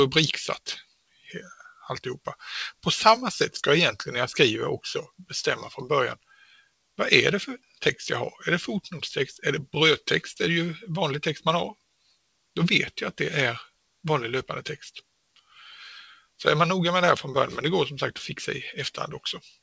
rubriksatt alltihopa. På samma sätt ska jag egentligen när jag skriver också bestämma från början. Vad är det för text jag har? Är det fotnotstext? Är det brödtext? Är det ju vanlig text man har? Då vet jag att det är vanlig löpande text. Så är man noga med det här från början, men det går som sagt att fixa i efterhand också.